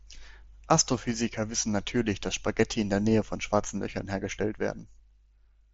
Astrophysiker wissen natürlich, dass Spaghetti in der Nähe von Schwarzen Löchern hergestellt werden.